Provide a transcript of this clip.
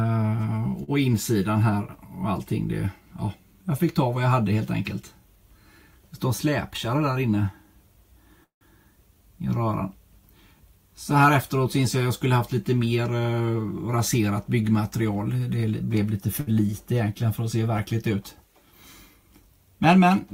Eh, och insidan här och allting. Det, ja, jag fick ta vad jag hade helt enkelt. Det står släpkärra där inne i röran så här efteråt så inser jag att jag skulle haft lite mer eh, raserat byggmaterial. Det blev lite för lite egentligen för att se verkligt ut. Men men,